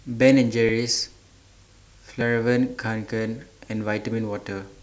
Ben and Jerry's Fjallraven Kanken and Vitamin Water